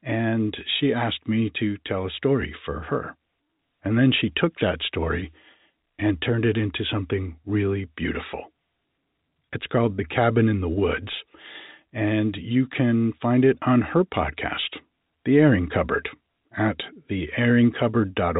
And she asked me to tell a story for her. And then she took that story and turned it into something really beautiful. It's called The Cabin in the Woods and you can find it on her podcast, The Airing Cupboard, at theairingcupboard.org